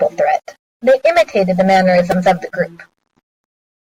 Threat, they imitated the mannerisms of the group.